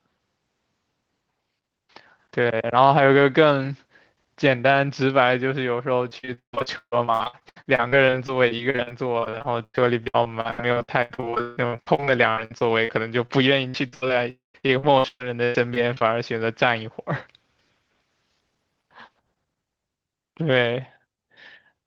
对，然后还有一个更简单直白就是有时候去坐车嘛，两个人座位一个人坐，然后车里比较满，没有太多那种空的两人座位，可能就不愿意去坐在一个陌生人的身边，反而选择站一会儿。对，